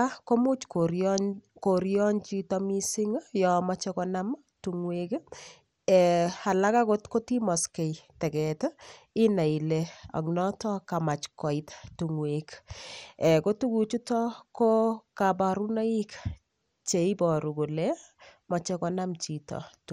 komuch koryon chito missing yomoche konam tung'ooek ii alak ogot kotimoksek teget ii inai ile aknoton kamach koit tungoek, kotuguchuton ko kaborunoik cheiboru kole moche konam chito